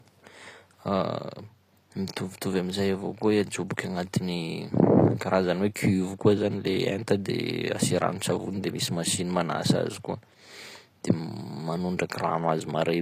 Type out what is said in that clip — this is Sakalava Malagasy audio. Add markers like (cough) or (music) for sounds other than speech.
(hesitation) mitovitovy am'zay avao koa i ajoboky agnatin'ny (noise) karazany hoe cuve koa zany le enta de asia ranon-tsavony de misy machine manasa azy koa, de (hesitation) manondraky rano azy maray